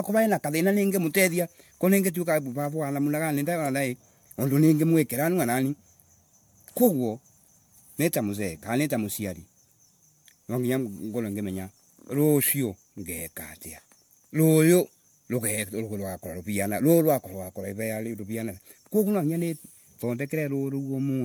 akiorwa na kathinia ningimutethia. Ko ningitika vava wa namna gani nde undu ningimwikira ni anani. Koguo nita muthee kaa nita muciari, nwanginya ngorwe ngimenya rucio ngeka atya. Ruyu rugakorwa rurania atia ruyurugako rwaruramia. Koguo nwanginya nithondekere ruu ruo umothe